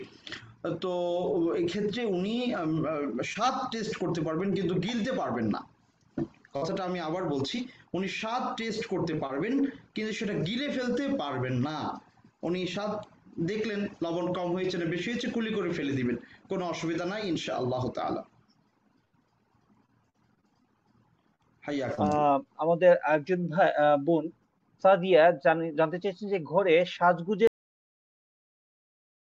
তো এক্ষেত্রে উনি স্বাদ টেস্ট করতে পারবেন কিন্তু গিলতে পারবেন না কথাটা আমি আবার বলছি উনি সাত টেস্ট করতে পারবেন কিন্তু সেটা গিলে ফেলতে পারবেন না উনি সাত দেখলেন লবণ কম হয়েছে না বেশি হয়েছে কুলি করে ফেলে দিবেন কোনো অসুবিধা নাই ইনশা আল্লাহ তালা আমাদের একজন ভাই বোন সাদিয়া জানতে চেয়েছেন যে ঘরে সাজগুজের